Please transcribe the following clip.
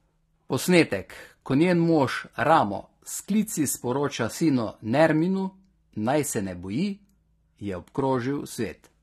Posnetek, ko njen mož Ramo s klici sporoča sinu Nerminu, naj se ne boji, je obkrožil svet.